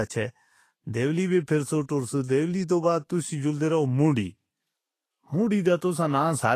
اچھے دیولید بھی پھر سو ٹورس دیولید تو بعد توسی جھلدراو موڈی موڈی دا توسن نام سانے